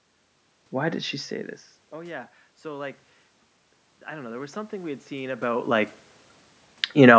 Why did she say this? Oh yeah, so like I don't know. There was something we had seen about like you know